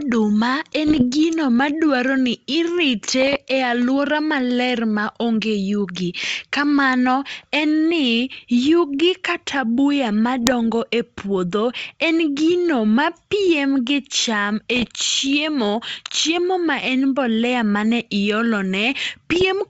oduma en gino maduaroni irite e aluora maler maonge yuge. Kamano en ni yugi kata buya madongo e puodho, en gino mapiem gi cham e chiemo. Chiem am en mbolea mane iolo ne, piem